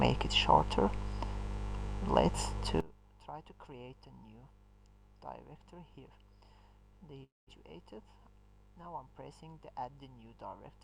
make it shorter let's to try to create a new directory here the year 2018 now I'm pressing the add the new directory